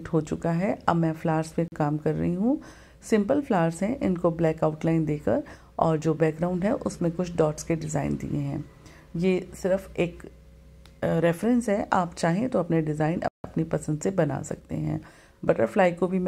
हो चुका है अब मैं फ्लावर्स पर काम कर रही हूँ सिंपल फ्लावर्स हैं इनको ब्लैक आउटलाइन देकर और जो बैकग्राउंड है उसमें कुछ डॉट्स के डिज़ाइन दिए हैं ये सिर्फ एक रेफरेंस है आप चाहें तो अपने डिज़ाइन अपनी पसंद से बना सकते हैं बटरफ्लाई को भी